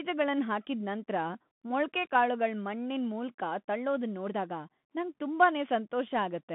ಬೀಜಗಳನ್ ಹಾಕಿದ್ ನಂತ್ರ ಮೊಳ್ಕೆಕಾಳುಗಳ್ ಮಣ್ಣಿನ ಮೂಲ್ಕ ತಳ್ಳೊದನ್ ನೋಡ್ದಾಗ ನಂಗ್ ತುಂಬಾನೇ ಸಂತೋಷ ಆಗುತ್ತೆ.